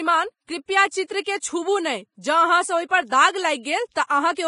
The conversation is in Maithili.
श्रीमान, कृपया चित्रकेँ छूबू नहि! जँ अहाँसँ ओहिपर दाग लागि गेल तँ अहाँकेँ